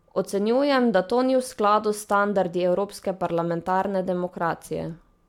Ocenjujem, da to ni v skladu s standardi evropske parlamentarne demokracije.